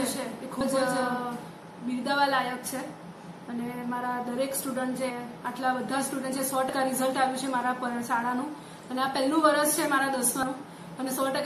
છે એ જ બિરદાવા લાયક છે અને મારા દરેક સ્ટુડન્ટ જે આટલા બધા સ્ટુડન્ટ જે સો ટકા રિઝલ્ટ આવ્યું છે મારા શાળાનું અને આ પહેલું વર્ષ છે મારા દસમાનું અને સો ટકા